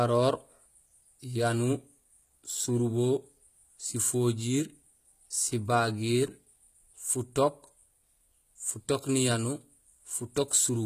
Waroor, yanuur, surubo, sifojiir, sibagiir, futook, futook niyanuur, futook surubo.